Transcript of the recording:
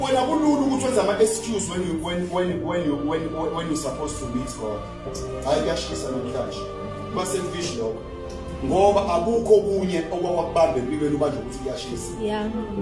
wena kulula ukuthi wenze ama excuse when you when when when you when when you supposed to meet God. Hayi kuyashisa namhlanje. Kuba selfish lokho. Ngoba abukho kunye okwakubambe empilweni ubanje ukuthi kuyashisa. Yeah.